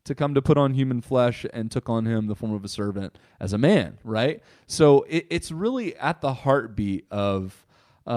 to come to put on human flesh and took on him the form of a servant as a man, right? So it, it's really at the heartbeat of